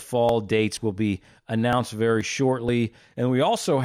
fall. Dates will be announced very shortly. And we also